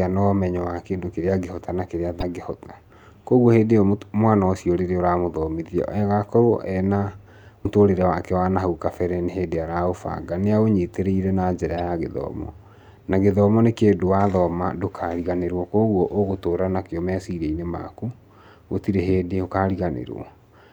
na ũmenyo wa kĩndũ kĩrĩa angĩhota na kĩrĩa atangĩhota. Koguo hĩndĩ ĩyo mwana ũcio rĩrĩa ũramũthomithia agakorwo ena mũtũrĩre wake wa nahau kabere nĩ hĩndĩ araũbanga. Nĩ aũnyitĩrĩire na njĩra ya gĩthomo. Na gĩthomo nĩ kĩndũ wathoma ndũkariganĩrwo. Koguo ũgũtũra nakĩo meciria-inĩ maku gutirĩ hĩndĩ ũkariganĩrwo.